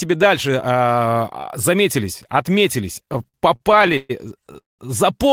тебе дальше а, заметились, отметились, попали, запомнились